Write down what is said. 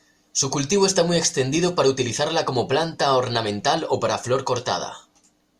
Su cultivo está muy extendido para utilizarla como planta ornamental o para flor cortada.